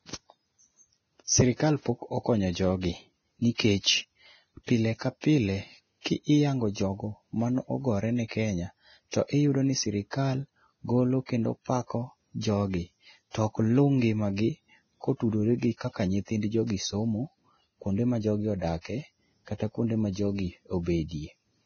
Serikal pok okonyo jogi, nikech pile ka pile kiiyango jogo mane ogore ne Kenya, to iyudo ni sirikal golo kendo pako jogi. To ok luw ngimagi, kotudore gi kaka nyithind jogi somo, kuonde ma jogi odakie, kata kuonde ma jogi obedie.